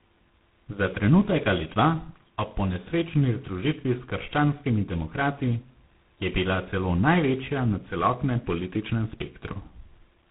Za trenutek ali dva, ob ponesrečeni združitvi s krščanskimi demokrati, je bila celo največja na celotnem političnem spektru.